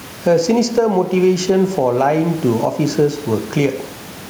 her sinister motivation for lying to officers were clear